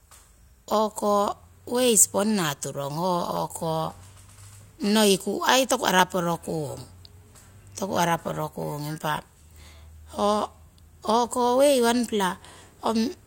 o'ko ways ponna turong ho o'ko noiku toku araporo kung, toku araporo kung. Impa ho o'ko way wanpla ong